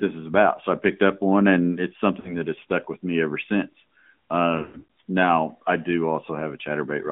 this is about. So I picked up one, and it's something that has stuck with me ever since. Um, now I do also have a chatterbait